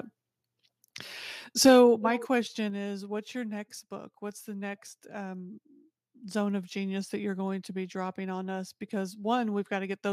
So my question is, what's your next book? What's the next um, zone of genius that you're going to be dropping on us because one we've got to get